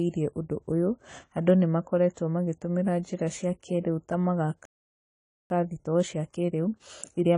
ũndũ ũyũ, andũ nĩ makoretwo magĩtũmĩra njĩra cia kĩrĩu ta magaka thitoo cia kĩrĩu, iria